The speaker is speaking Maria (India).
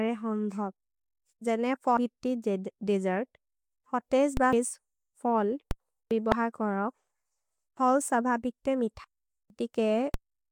बरे होन् धोक्। जने फल् बित्ति देसेर्त्, होतिश् ब फ्रीजे फल् रिबह कोरो। फल् सभबिक्ते मिथ, तिके